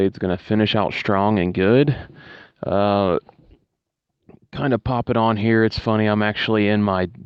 it's going to finish out strong and good. Uh, kind of pop it on here. It's funny. I'm actually in my